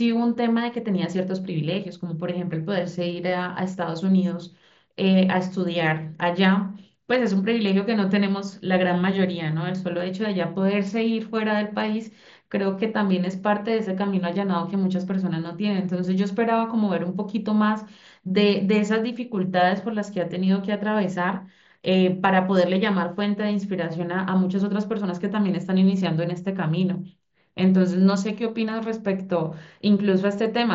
hubo un tema de que tenía ciertos privilegios, como por ejemplo el poderse ir a, a Estados Unidos eh, a estudiar allá, pues es un privilegio que no tenemos la gran mayoría, ¿no? El solo hecho de allá poderse ir fuera del país, creo que también es parte de ese camino allanado que muchas personas no tienen. Entonces yo esperaba como ver un poquito más de, de esas dificultades por las que ha tenido que atravesar. eh, para poderle llamar fuente de inspiración a a muchas otras personas que también están iniciando en este camino. Entonces, no sé qué opinas respecto Incluso este tema